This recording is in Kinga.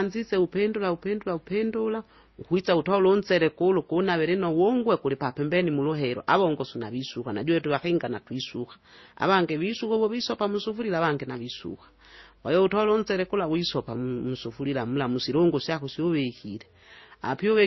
uhanzise upindula upindul aupindula! ukwisa utola unsele gula ukunave lino wungwe kulipapembeni muluhelwa avongosu navisuka, najuwe twevakinga natwisuka. Avangi wisuka uvusopa musufurila avangi navisuka, kwahiyo utola unsele kula wisopa mu- musufurila mula musilungo syako syu uvikire, api uvikire